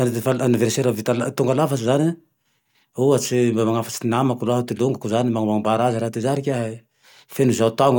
faly aniverisera vita- tonga lafatsy zane e, ohatsy mba manafatsy namako raho, ty longoko zane. Manambara aze raho hoe izaho rikiahe feno zao taogne